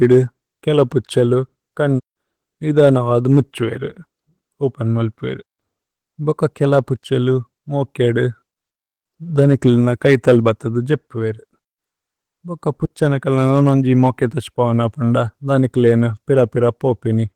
കേല പുഛലു കന്ദു നിദന വാദു മുചു വേരു ഓപന്। മല്പു വേരു ഭോക കേല പുഛലു മോകേദു ദനികിലേന। കൈതല് ബതദു ജേപ്പു വേരു ഭോക പുഛനകലേന। നോനോന്ജി മോകേതസ് പൌന പന്ദ ദനികിലേന പിര। പിര പോപിനി